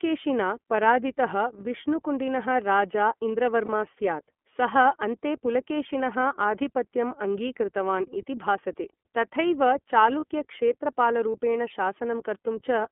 पुलकेशिना पराजितः विष्णुकुण्डिनः राजा इन्द्रवर्मा स्यात्, सः अन्ते पुलकेशिनः आधिपत्यम् अङ्गीकृतवान् इति भासते, तथैव चालुक्यक्षेत्रपालरूपेण शासनं कर्तुं च